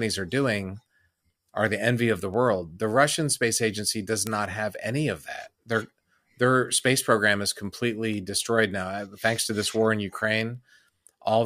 are doing are the envy of the world. The Russian space agency does not have any of that. Their their space program is completely destroyed now, uh, thanks to this war in Ukraine. All